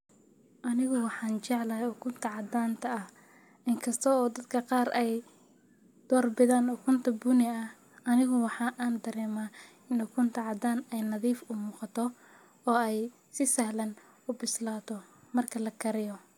Anigu waxaan jeclahay ukunta cadaan ah. Inkasta oo dadka qaar ay doorbidaan ukunta bunni ah, anigu waxa aan dareemaa in ukunta cadaan ah ay nadiif u muuqato, oo ay si sahlan u bislaato marka la kariyo.